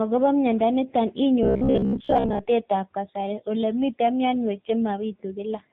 akopo miondo nitok inyoru eng' muswog'natet ab kasari ole mito mianwek che mapitu kila